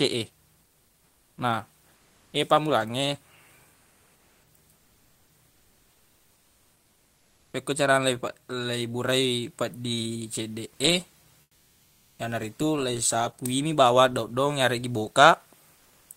e na ye pammulangnge fekko cara a leifa- leiburai peddi ceddeq e yanaritu leisapuiwi bawang doddoung yareggi boka